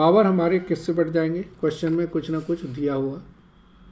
power हमारे किससे बढ़ जाएंगे क्वेश्चन में कुछ ना कुछ दिया हुआ